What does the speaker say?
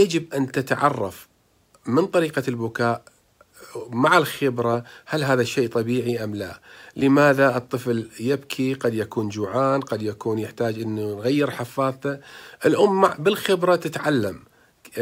يجب أن تتعرف من طريقة البكاء مع الخبرة هل هذا الشيء طبيعي أم لا لماذا الطفل يبكي قد يكون جوعان قد يكون يحتاج أنه يغير حفاظته الأم بالخبرة تتعلم